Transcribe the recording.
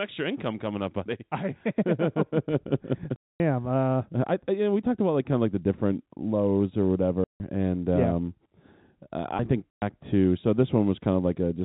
extra income coming up, buddy. I am. am. Uh, I, I, you know, we talked about like kind of like the different lows or whatever, and um, yeah uh, I think back to so this one was kind of like a just